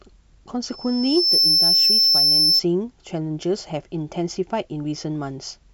consequently the industry's financing challenges have intensified in recent months